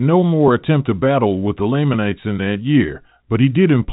no more attempt a battle with the Lamanites in that year, but he did employ